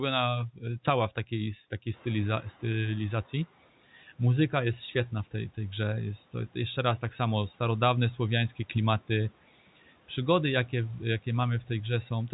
zrobiona cała w takiej, takiej styliza, stylizacji Muzyka jest świetna w tej, tej grze. Jest to jeszcze raz tak samo starodawne słowiańskie klimaty. Przygody, jakie, jakie mamy w tej grze są, to